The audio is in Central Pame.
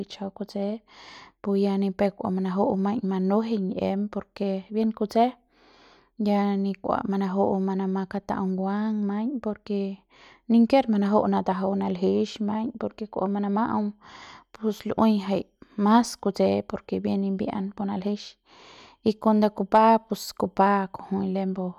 lichjau kutse pu ya ni pep manaju'u maiñ manuejeiñ em por ke bien kutse ya ni kua manaju'u ma katau nguang maiñ por ke ninker manaju'u natajau naljix maiñ por ke kua manama'au pus lu'ui jai mas kutse por ke bien nimbia'an pu naljix y kuande kupa pus kupa kujui lembu